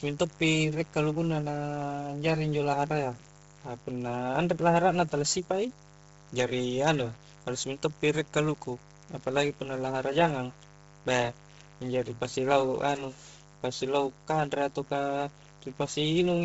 mentoppi riek kalukunna na anjari injo laharayya ka punna anrek lahara na tala sipak i, jari anu harus mentoppi riek kaluku apalagi punna lahara jangang beuh injo ripasilau anu pasilau kanre atauka ripasi inungi